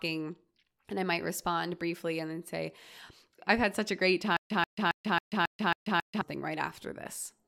talking, and I might respond briefly and then say, I've had such a great time something right after this.